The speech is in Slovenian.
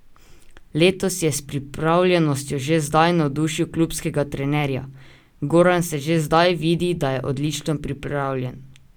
Letos je s pripravljenostjo že zdaj navdušil klubskega trenerja: 'Goran se že zdaj vidi, da je odlično pripravljen.